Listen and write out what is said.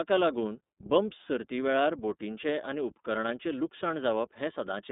ताका लागून, बम्प्स सर्ती वेळार बोटींचें आनी उपकरणांचें लुकसाण जावप हें सदांचेंच.